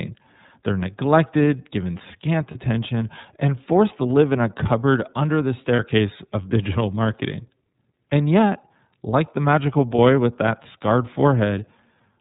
They're neglected, given scant attention, and forced to live in a cupboard under the staircase of digital marketing. And yet, like the magical boy with that scarred forehead,